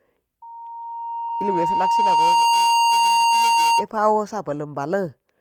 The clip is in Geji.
ilgwai sa̱ lak cinago yeleɗe ta̱s bi ilgwai depa̱wo sa̱na̱l ba̱la̱n